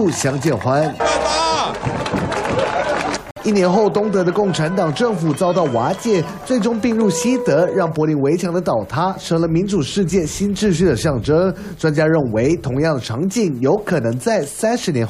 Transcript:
相见欢。一年后，东德的共产党政府遭到瓦解，最终并入西德，让柏林围墙的倒塌成了民主世界新秩序的象征。专家认为，同样的场景有可能在三十年